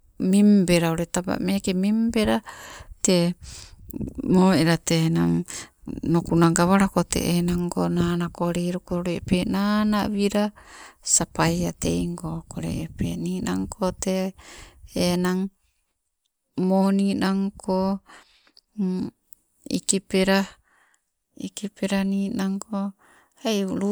ming bela taba meke ule ming bela tee moo ela te enang nukuna gamalako enang go nanako lalukole epee, nana wila sapaia teigo kole epe. Ninangko te enang